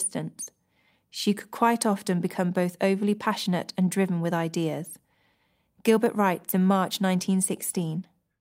distance. She could quite often become both overly passionate and driven with ideas. Gilbert writes in March 1916